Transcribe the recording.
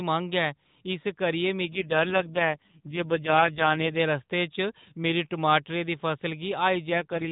मंग ऐ, इस करियै मिगी डर लगदा ऐ जे बजार जाने दे रस्ते च मेरी टमाटरें दी फसल गी हाइजैक करी